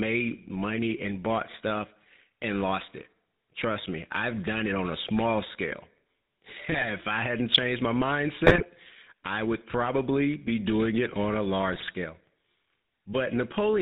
made money and bought stuff and lost it. Trust me, I've done it on a small scale. if I hadn't changed my mindset, I would probably be doing it on a large scale. But Napoleon